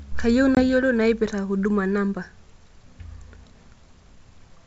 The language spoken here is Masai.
kayieu nayiolou nnaipirta huduma namba